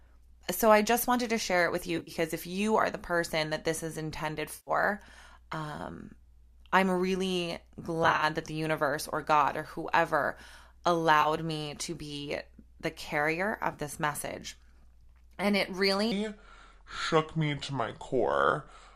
so I just wanted to share it with you because if you are the person that this is intended for, um, I'm really glad that the universe or God or whoever allowed me to be the carrier of this message. And it really shook me to my core